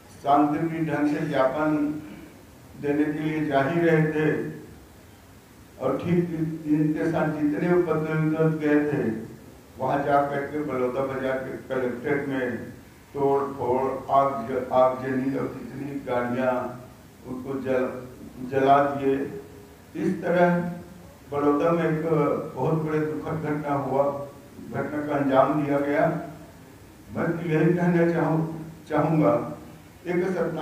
शांतिपूर्ण ढंग से ज्ञापन देने के लिए जा ही रहे थे और ठीक इनके साथ जितने उपद्रवित गए थे वहाँ जा करके बलौदा बाजार के कलेक्ट्रेट में तोड़ फोड़ आग जनी और कितनी गाड़िया उनको जल जला दिए इस तरह बड़ौदा में एक बहुत बड़े दुखद घटना हुआ घटना का अंजाम दिया गया मैं तो यही कहना चाहूँ चाहूँगा एक सतनामी